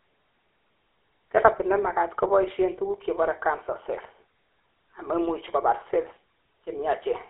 therapy nemagat kobaishen tuguk chebore cancer cells amaimuchi kobar cells chemiachen